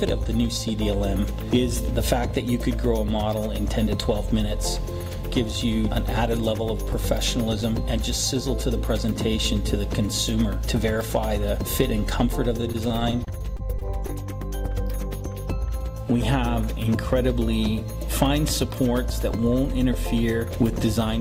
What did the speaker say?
of the new CDLM is the fact that you could grow a model in 10 to 12 minutes gives you an added level of professionalism and just sizzle to the presentation to the consumer to verify the fit and comfort of the design. We have incredibly fine supports that won't interfere with design